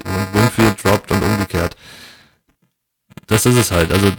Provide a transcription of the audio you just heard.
und Winfield droppt und umgekehrt das ist es halt. Also